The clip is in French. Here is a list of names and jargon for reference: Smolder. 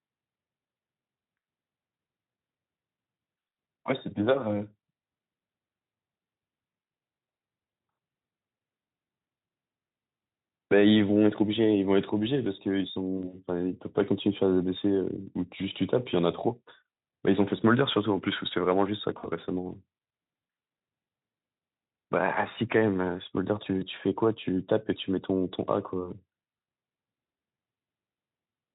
Ouais, c'est bizarre. euh. Ben, ils vont être obligés, ils vont être obligés parce qu'ils sont, enfin, ils peuvent pas continuer de faire des essais euh, où tu- juste tu tapes, il y en a trop. Ben, ils ont fait Smolder surtout en plus où c'est vraiment juste ça quoi récemment. Bah ah, si quand même, euh, Smolder tu, tu fais quoi? Tu tapes et tu mets ton ton A quoi.